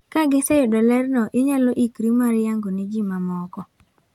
Ka giseyudo lerno, inyalo yikri mar yango ne ji ma moko."